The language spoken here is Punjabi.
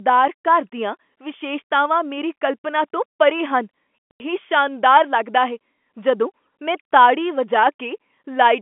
ਘਰ ਦੀਆਂ ਵਿਸ਼ੇਸ਼ਤਾਵਾਂ ਮੇਰੀ ਕਲਪਨਾ ਤੋਂ ਪਰੇ ਹਨ। ਇਹ ਸ਼ਾਨਦਾਰ ਲੱਗਦਾ ਹੈ ਜਦੋਂ ਮੈਂ ਤਾੜੀ ਵਜਾ ਕੇ ਲਾਈਟਾਂ